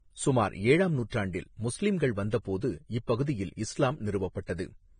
சுமார் ஏழாம் நூற்றாண்டில் முஸ்லிம்கள் வந்தபோது இப்பகுதியில் இஸ்லாம் நிறுவப்பட்டது.